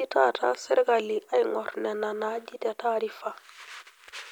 taata serkali aingorr nena naaji te taarifa.